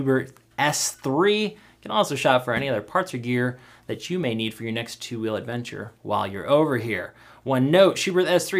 Schuberth S3. You can also shop for any other parts or gear that you may need for your next two-wheel adventure while you're over here. One note, Schuberth S3